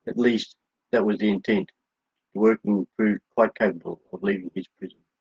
At least, that was the intent; Dworkin proved quite capable of leaving his prison.